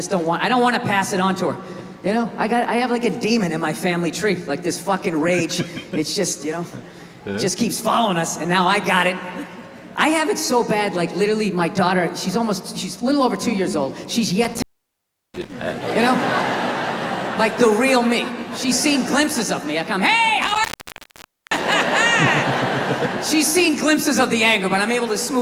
just don't want. I don't want to pass it on to her. You know, I got. I have like a demon in my family tree, like this fucking rage. it's just, you know, yeah. just keeps following us, and now I got it. I have it so bad, like literally my daughter, she's almost, she's a little over two years old. She's yet know? like the real me. She's seen glimpses of me. I come, hey, you? She's seen glimpses of the anger, but I'm able to smooth